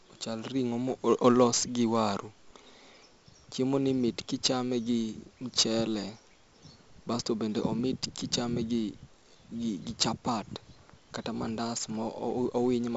ochal ring'o ma olos gi waru. Chiemo ni mit kichame gi mchele, basto bende omit kichame gi gi chapat kata mandas mo owiny